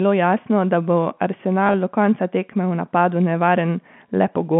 jasno, da bo Arsenal do konca tekme v napadu nevaren le